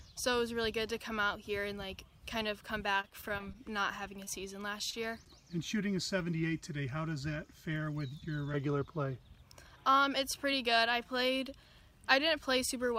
So it was really good to come out here and like kind of come back from not having a season last year. And shooting a 78 today, how does that fare with your regular play? Um, it's pretty good. I played, I didn't play super